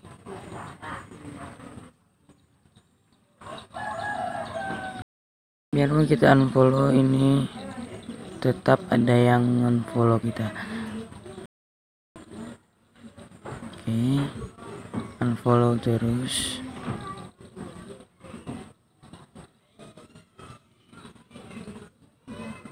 biarpun kita unfollow ini tetap ada yang unfollow kita oke okay. unfollow terus